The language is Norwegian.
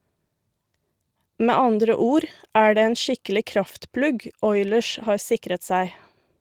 Med andre ord er det en skikkelig kraftplugg Oilers har sikret seg.